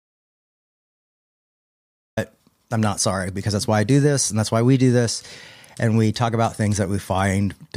but I'm not sorry because that's why I do this, and that's why we do this, and we talk about things that we find